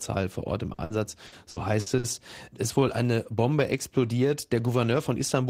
Zahl vor Ort im Einsatz, so heißt es. Es Ist wohl eine Bombe explodiert. Der Gouverneur von Istanbul,